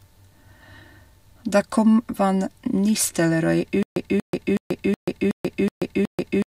Da kom van Nistelrooy